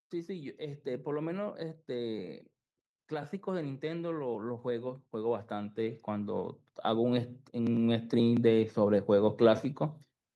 Sí, sí, yo, este, por lo menos, este, Clásicos de Nintendo los los juegos, juego bastante cuando hago un, est- un stream de, sobre juegos clásicos,